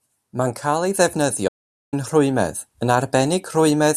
Mae'n cael ei ddefnyddio drin rhwymedd, yn arbennig rhwymedd